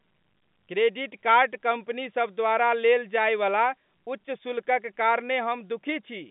Credit card कंपनीसभ द्वारा लेल जायवला उच्च शुल्कक कारणेँ हम दुखी छी।